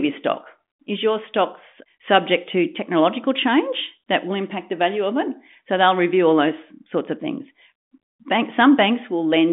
your stock. Is your stock subject to technological change that will impact the value of it? So they'll review all those sorts of things. Bank, some banks will lend